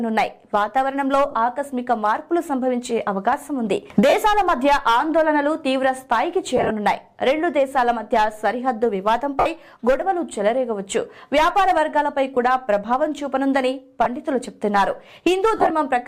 పెరగనున్నాయి వాతావరణంలో ఆకస్మిక మార్పులు సంభవించే అవకాశం ఉంది దేశాల మధ్య ఆందోళనలు తీవ్ర స్థాయికి చేరనున్నాయి రెండు దేశాలు దేశాల మధ్య సరిహద్దు వివాదంపై గొడవలు చెలరేగవచ్చు వ్యాపార వర్గాలపై కూడా ప్రభావం చూపనుందని పండితులు చెప్తున్నారు హిందూ ధర్మం